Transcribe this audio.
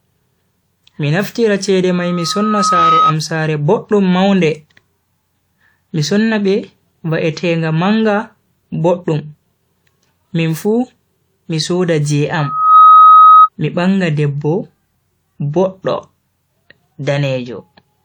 mi naftira chede mai mi sonna saaro am sare boddum maunde, mi sonna be va'etenga manga boddum, minfu mi soda je am, mi banga debbo boddo danejo